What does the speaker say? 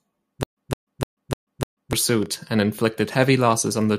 The pursuit, and inflicted heavy losses on the